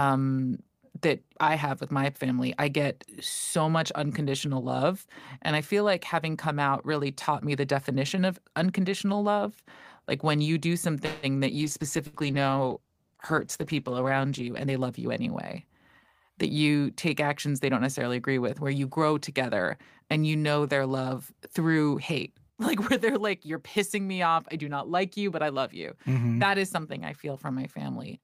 um, that I have with my family. I get so much unconditional love. And I feel like having come out really taught me the definition of unconditional love. Like when you do something that you specifically know hurts the people around you and they love you anyway. That you take actions they don't necessarily agree with, where you grow together and you know their love through hate like where they're like you're pissing me off i do not like you but i love you mm-hmm. that is something i feel from my family